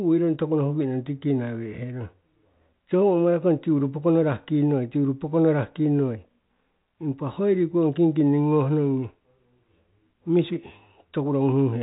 uhuirong, toku nohupi'i nui yong tiki kinai we'ehe rong. Owo gowe'ekong tiuru pokonorah kinoi, tiuru pokonorah kinou, impa, hoiriku kingking nigi gohnong ngi misi toku noguhung